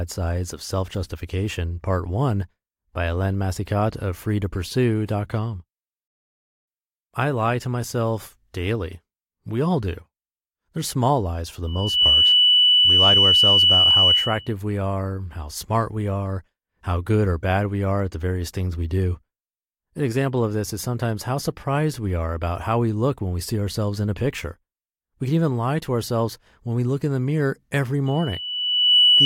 Sides of Self Justification, Part 1 by Hélène Massicotte of freetopursue.com. I lie to myself daily. We all do. They're small lies for the most part. We lie to ourselves about how attractive we are, how smart we are, how good or bad we are at the various things we do. An example of this is sometimes how surprised we are about how we look when we see ourselves in a picture. We can even lie to ourselves when we look in the mirror every morning.